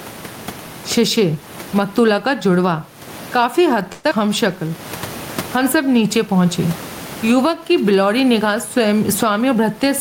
शिशिर मकतूला का जुड़वा काफ़ी हद हम शक्ल हम सब नीचे पहुँचे युवक की बिलौरी निगाह स्वयं स्वामी और भ्रत्य